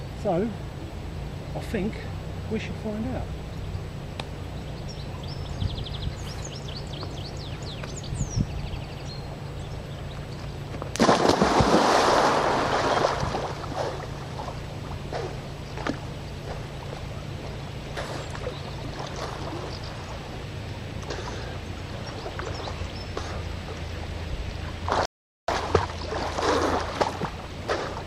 So I think we should find out.